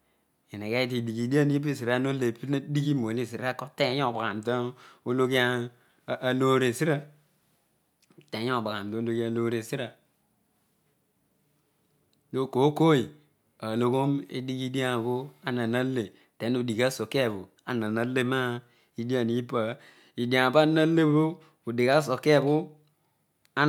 oneghedi inighedian iipabho ezira nole obho punedighi ezira koteny obaghane toloyhi alooy obho tezira okooy ooy aloghom edighedian obho ana le nodigh asokia obho ana nale nediah ipabho edian obho